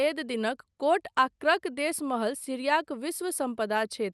एद दिनक कोट आ क्रक देस महल सीरियाक विश्व सम्पदा क्षेत्र